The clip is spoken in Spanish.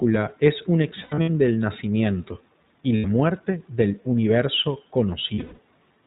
película es un examen del nacimiento y la muerte del universo conocido.